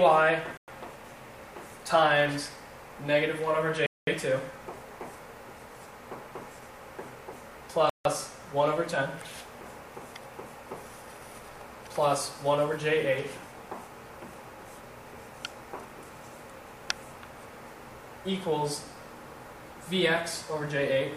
Vy times negative 1 over J2 plus 1 over 10 plus 1 over J8 equals Vx over J8.